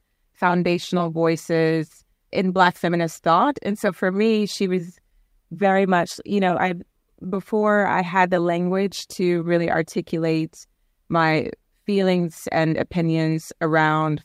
foundational voices in Black feminist thought. And so for me, she was very much, you know, I before I had the language to really articulate my feelings and opinions around